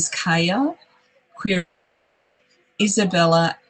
Vizcaya, Isabela